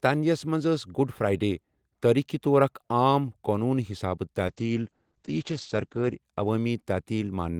برطانِیاہس منٛز ٲس Good Friday تٲریخی طور اکھ عام قونوٗن حِصابہ تعطیل تہٕ یہِ چھےٚ سرکٲرۍ عوٲمی تعطیل ماننہ